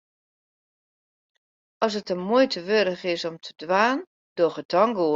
As it de muoite wurdich is om te dwaan, doch it dan goed.